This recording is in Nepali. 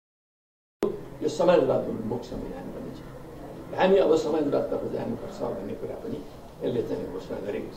यो यो समाजवाद उन्मुख संविधान पनि छ हामी अब समाजवादतर्फ जानुपर्छ भन्ने कुरा पनि यसले चाहिँ घोषणा गरेको